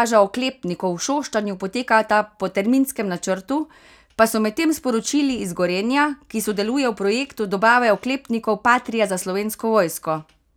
oklepnikov v Šoštanju potekata po terminskem načrtu, pa so medtem sporočili iz Gorenja, ki sodeluje v projektu dobave oklepnikov patria za Slovensko vojsko.